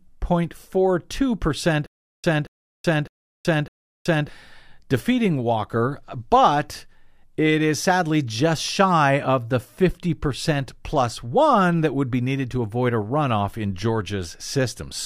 49.42% defeating Walker, but it is sadly just shy of the 50% plus one that would be needed to avoid a runoff in Georgia's system.